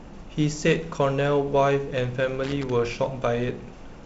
he said Cornell wife and family were shocked by IT